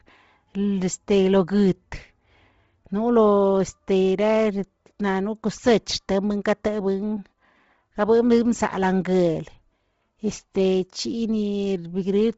este loguitə no lo este ranaꞌ nocosech tem gatewingə awebig zalangueꞌ, este chini gril